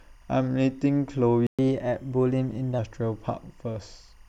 I'm meeting Chloe At Bulim Industrial Park First